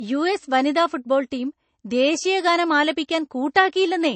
US. വനിതാ football team ദേശീയഗാനം ആലപിക്കാന്‍ കൂട്ടാക്കിയില്ലന്നേ.